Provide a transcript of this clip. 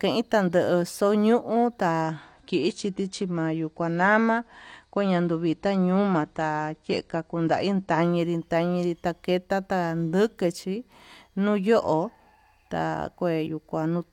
nakenin xoñotá kichiti chimayu kuan nama, kueña ñuu vitá ñomatá kenka kundaí taiñinri tañinri taketa tanduke chí, no'o yo ta kue